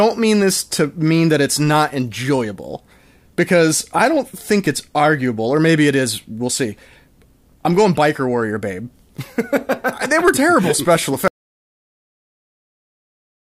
don't mean this to mean that it's not enjoyable, because I don't think it's arguable, or maybe it is. We'll see. I'm going biker warrior, babe they were terrible special effects, immensely